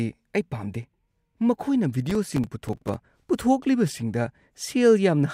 ꯑꯩ ꯄꯥꯝꯗꯦ꯫ ꯃꯈꯣꯏꯅ ꯚꯤꯗꯤꯑꯣꯁꯤꯡ ꯄꯨꯊꯣꯛꯄ ꯄꯨꯊꯣꯛꯂꯤꯕꯁꯤꯡꯗ ꯁꯦꯜ ꯌꯥꯝꯅ